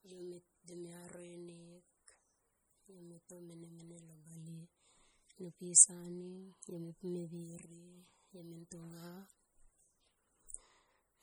yome haroe nek yome to menemene a lo bale ne pisaning yome pu me viri yo mentonga